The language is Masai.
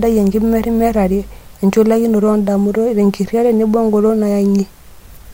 enkimerimerrari, enchulakinoto oo ndamunot, enkiterria tenebo engolon nayang'ie.